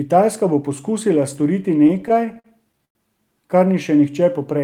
Kitajska bo poskusila storiti nekaj, kar ni še nihče poprej.